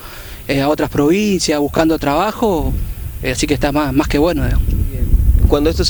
eh, a otras provincias buscando trabajo. Eh, así que está más, más que bueno. Cuando esto se